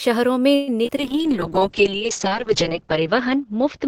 शहरों में नेत्रहीन लोगों के लिए सार्वजनिक परिवहन मुफ्त